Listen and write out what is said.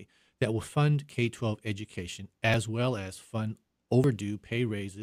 that will fund K 12 education as well as fund overdue pay raises